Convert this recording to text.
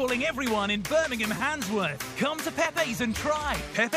Calling everyone in Birmingham Handsworth. Come to Pepe's and try Pepe's